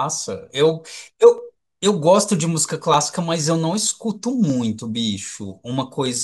massa. Eu, eu, eu gosto de música clássica, mas eu não escuto muito, bicho. Uma coisa.